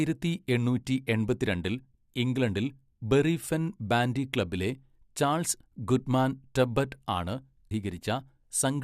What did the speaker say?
ആയിരത്തി എണ്ണൂറ്റി എൺപത്തിരണ്ടിൽ ഇംഗ്ലണ്ടിൽ, ബറി ഫെൻ ബാൻഡി ക്ലബ്ബിലെ ചാൾസ് ഗുഡ്മാൻ ടെബ്ബട്ട് ആണ് പ്രസിദ്ധീകരിച്ച